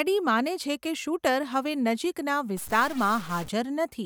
ગ્રેડી માને છે કે શૂટર હવે નજીકના વિસ્તારમાં હાજર નથી.